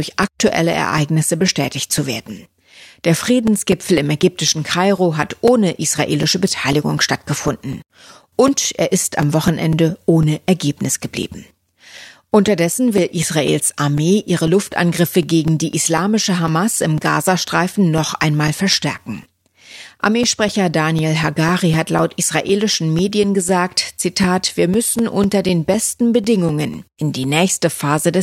durch aktuelle Ereignisse bestätigt zu werden. Der Friedensgipfel im ägyptischen Kairo hat ohne israelische Beteiligung stattgefunden. Und er ist am Wochenende ohne Ergebnis geblieben. Unterdessen will Israels Armee ihre Luftangriffe gegen die islamische Hamas im Gazastreifen noch einmal verstärken. Armeesprecher Daniel Hagari hat laut israelischen Medien gesagt, Zitat, wir müssen unter den besten Bedingungen in die nächste Phase des